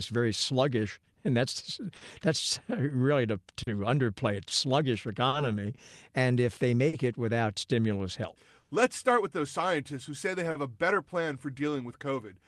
this very sluggish and that's that's really to, to underplay it sluggish economy and if they make it without stimulus help let's start with those scientists who say they have a better plan for dealing with covid